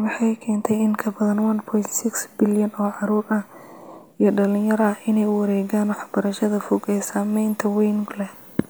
waxay keentay in ka badan 1.6 bilyan oo caruur iyo dhalinyaro ah inay u wareegaan waxbarashada fog ee saamaynta wayn leh.